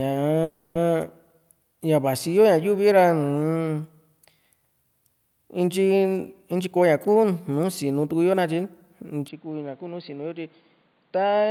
ñaa ña vasi yo ña yuvi yo ra uu-n intyi intyi koa ña ku ña nusinutuku yo nakatye ni ntyi ko ña´ku nu sinu´yo tyi ta ni